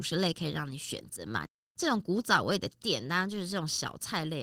食类可以让你选择嘛。这种古早味的店，当然就是这种小菜类